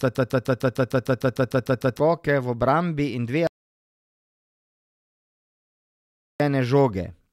skoke v obrambi in dve izgubljene žoge.